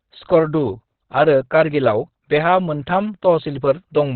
स्कर्दु आरो कारगिलाव बेहा मोन्थाम तहसिलफोर